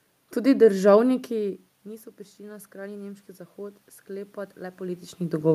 Tudi državniki niso prišli na skrajni nemški zahod sklepat le političnih dogovorov.